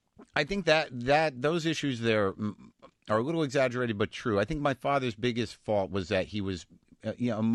I think that that those issues there mm, are a little exaggerated but true. I think my father's biggest fault was that he was uh, you know